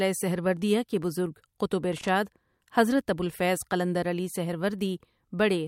سہروردیہ کے بزرگ قطب ارشاد حضرت ابوالفیض قلندر علی سہروردیؒ بڑے